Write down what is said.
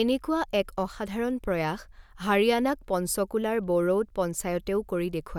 এনেকুৱা এক অসাধাৰণ প্ৰয়াস হাৰিয়ানাক পঞ্চকুলাৰ বড়ৌত পঞ্চায়তেও কৰি